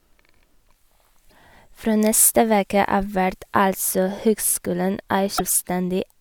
Frå neste veke av vert altså høgskulen ei sjølvstendig